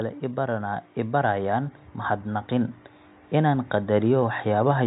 kale i barayaan mahadnaqin inaan qadariyo waxyaabaha yaryar